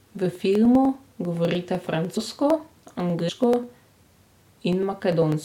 V filmu govorite francosko, angleško in makedonsko.